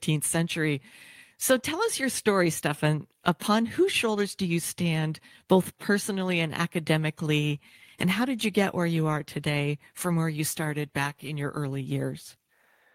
century. So tell us your story, Stefan. Upon whose shoulders do you stand, both personally and academically? And how did you get where you are today from where you started back in your early years?